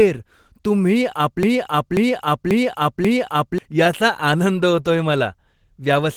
तुम्ही आपल्या याचा आनंद होतोय मला. व्यावसायिक